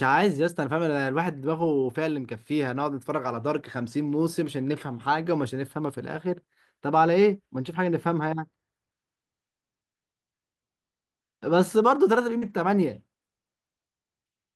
عايز يا اسطى انا فاهم أنا الواحد دماغه فيها اللي مكفيها نقعد نتفرج على دارك 50 موسم عشان نفهم حاجه ومش هنفهمها في الاخر طب على ايه ما نشوف حاجه نفهمها يعني بس برضه 3 بقيمه 8